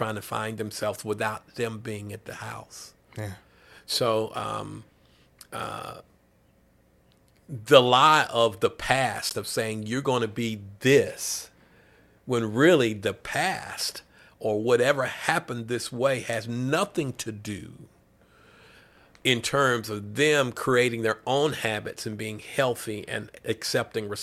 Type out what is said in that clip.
trying to find themselves without them being at the house yeah so um, uh, the lie of the past of saying you're going to be this, when really the past or whatever happened this way has nothing to do in terms of them creating their own habits and being healthy and accepting